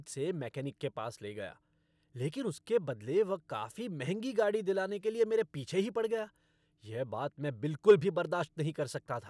से मैकेनिक के पास ले गया, लेकिन उसके बदले वह काफी महंगी गाड़ी दिलाने के लिए मेरे पीछे ही पड़ गया। यह बात मैं बिलकुल भी बर्दाश्त नहीं कर सकता था।